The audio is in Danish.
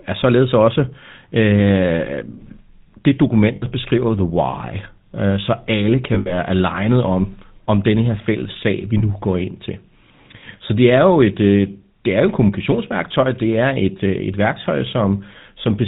er således også øh, det dokument, beskriver the why. Øh, så alle kan være alignet om, om denne her fælles sag, vi nu går ind til. Så det er jo et... Øh, det er jo et kommunikationsværktøj, det er et, øh, et værktøj, som, som